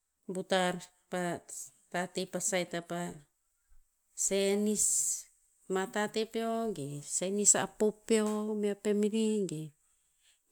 Butar pa tate pa saet apa senis, ma tate peo ge senis a pop peo mea pemiri ge.